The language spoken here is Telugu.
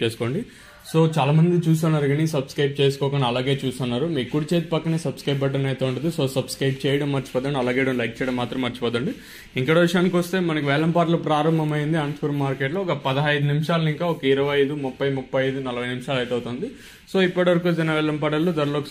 చేసుకోండి సో చాలా మంది చూస్తున్నారు కానీ సబ్స్క్రైబ్ చేసుకోకుండా అలాగే చూస్తున్నారు మీ కుడి చేతి పక్కనే సబ్స్క్రైబ్ బటన్ అయితే ఉంటుంది సో సబ్స్క్రైబ్ చేయడం మర్చిపోదండి అలాగే లైక్ చేయడం మాత్రం మర్చిపోదండి ఇంకో విషయానికి వస్తే మనకి వేలంపాట్లు ప్రారంభమైంది అనంతపురం మార్కెట్లో ఒక పదహైదు నిమిషాలు ఇంకా ఒక ఇరవై ఐదు ముప్పై ముప్పై ఐదు నలభై నిమిషాలు అయితే అవుతుంది సో ఇప్పటివరకు వచ్చిన వేలంపాటలు ధరలు